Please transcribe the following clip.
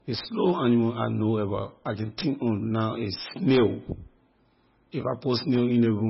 ley slow animal I know about I can think on now is snail if I put snail in ley room